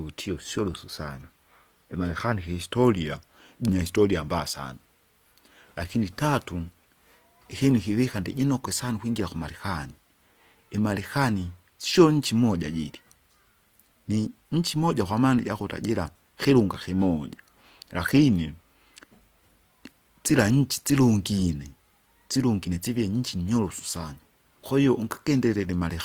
syotio syolosu sana, imarekani kihistoria, jinahistoria mbaa sana, lakini tatu, ikinu kivika ndijinokwa sana ukwingira kumarekani, imarekani sio nchi moja jili, ni nchi moja kwamaana ijakuta jira, kilunga kimoja lakini tsila nchi tsilungine, silungine sivye nchi nyorosu sana, kwahiyo ungakindile limarekani.